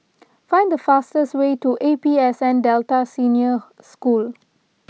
find the fastest way to A P S N Delta Senior School